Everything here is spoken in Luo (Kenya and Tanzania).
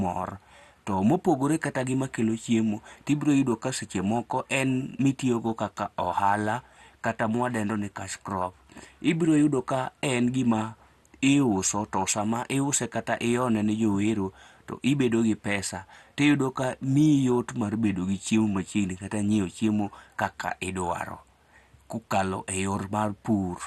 mor. To mopogore kata gi makelo chiemo ibiro yudo ka seche moko en miyo go kaka ohala kata mwadendo ni cash crop .Ibiro yudo ni en gima iuso to sama iuse kata ione ne jowero to ibedo gi pesa tiyudo ka miiyi yot mare bedo gi chiemo machiegni kata nyiewo chiemo kaka idwaro kokalo e yor mar pur.